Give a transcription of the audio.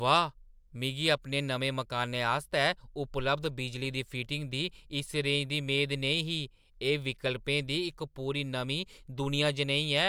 वाह्, मिगी अपने नमें मकानै आस्तै उपलब्ध बिजली दी फिटिङ दी इस रेंज दी मेद नेईं ही, एह्‌ विकल्पें दी इक पूरी नमीं दुनिया जनेही ऐ!